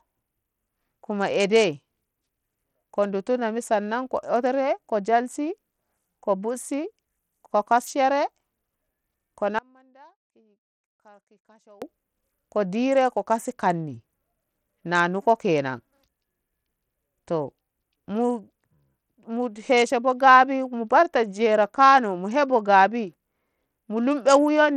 kuma e dai ko ndutu na mi sannan ko ko jalsi ko bussi ko kashshere ko nam ko di rako ko ka si kanni na nu ko kenan to mu mu keshe bu gabi mu barta jera kano mu hebo gabi mu lunɓe wuyonni